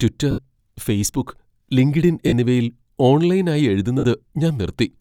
Twitter, Facebook, LinkedIn എന്നിവയിൽ ഓൺലൈനായി എഴുതുന്നത് ഞാൻ നിർത്തി.